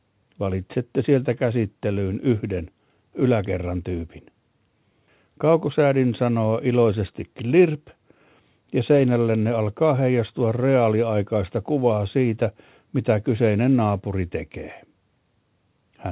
Valitsette sieltä käsittelyyn yhden yläkerran tyypin. Kaukosäädin sanoo iloisesti klirp, ja seinällenne alkaa heijastua reaaliaikaista kuvaa siitä, mitä kyseinen naapuri tekee. Hän